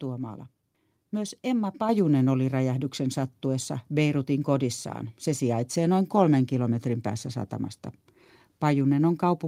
Tuomaala. Myös Emma Pajunen oli räjähdyksen sattuessa Beirutin kodissaan. Se sijaitsee noin kolmen kilometrin päässä satamasta. Pajunen on kaupungissa